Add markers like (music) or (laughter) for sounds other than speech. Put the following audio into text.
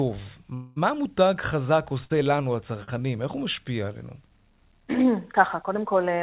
טוב. מה, מה מותג חזק עושה לנו, הצרכנים? איך הוא משפיע עלינו? (clears throat) ככה, קודם כל, אה,